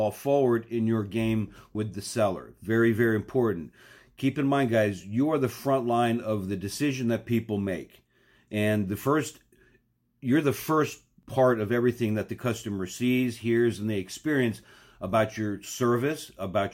forward in your game with the seller. Very, very important. Keep in mind, guys, you are the front line of the decision that people make. And the first, you're the first part of everything that the customer sees, hears, and they experience about your service, about